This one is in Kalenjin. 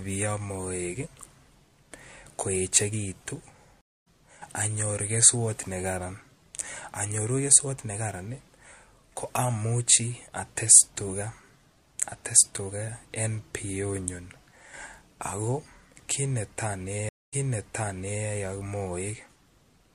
kobiyo moek ii koechekitu anyor keswot nekaran anyoru keswot nekaran ii ko amuchi ates tuga en biyunyun ako kit netaa neyoe ak moek